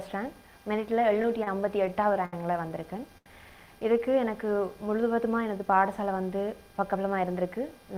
first rank மெரிட்டில் எழுநூற்றி ஐம்பத்தி எட்டாவது ரேங்கில் வந்திருக்கேன் இதுக்கு எனக்கு முழுவதுமாக எனது பாடசாலை வந்து பக்கபலமாக இருந்திருக்கு